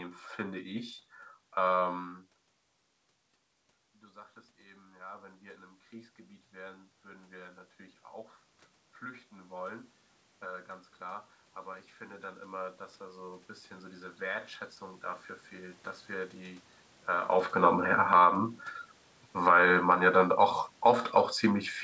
finde ich. Ähm, Du sagtest eben, ja, wenn wir in einem Kriegsgebiet wären, würden wir natürlich auch f- flüchten wollen, äh, ganz klar. Aber ich finde dann immer, dass da so ein bisschen so diese Wertschätzung dafür fehlt, dass wir die äh, aufgenommen ha- haben, weil man ja dann auch oft auch ziemlich viel